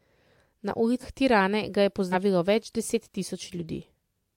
Na ulicah Tirane ga je pozdravilo več deset tisoč ljudi.